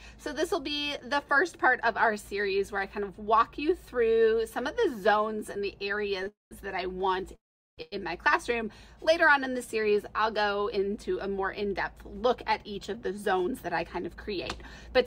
So this will be the first part of our series where I kind of walk you through some of the zones and the areas that I want in my classroom. Later on in the series, I'll go into a more in-depth look at each of the zones ones that I kind of create. But